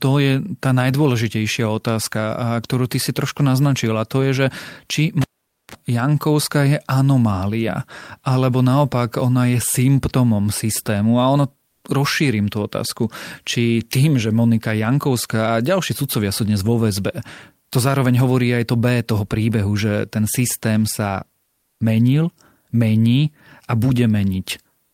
to je tá najdôležitejšia otázka, ktorú ty si trošku naznačil, a to je, že či Jankovská je anomália, alebo naopak ona je symptómom systému a ono rozšírim tú otázku, či tým, že Monika Jankovská a ďalší sudcovia sú dnes vo väzbe, to zároveň hovorí aj to B toho príbehu, že ten systém sa menil, mení a bude meniť